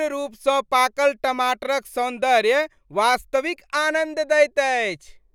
रूपसँ पाकल टमाटरक सौन्दर्य वास्तविक आनन्द दैत अछि।